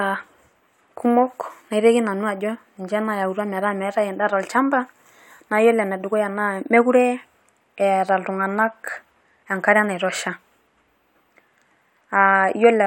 kumok naiteki nanu ajo ninche nayautua metaa meetai endaa tolchamba. Naa iyiolo ene dukuya naa, meekure eeta iltung`anak enkare nai tosha aa iyiolo